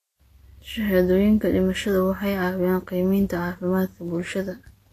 Shahaadooyinka dhimashada waxay caawiyaan qiimaynta caafimaadka bulshada.